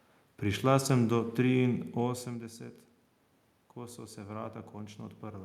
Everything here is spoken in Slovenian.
Prišla sem do triinosemdeset, ko so se vrata končno odprla.